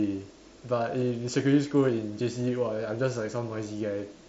but in secondary school in J_C !wah! I'm just like some noisy guy